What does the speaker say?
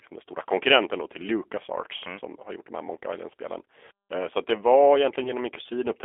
liksom den stora konkurrenten då till LucasArts mm. som har gjort de här Monk Island-spelen. Eh, så att det var egentligen genom min kusin upptäckte